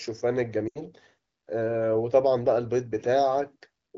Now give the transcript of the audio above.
الشوفان الجميل آه، وطبعا بقى البيض بتاعك